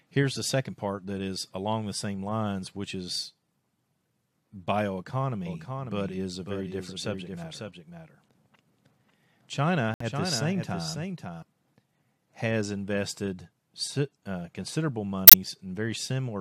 Here's the second part that is along the same lines, which is bioeconomy, but is a very different subject matter. China, at this same time, has invested uh, considerable monies and very similar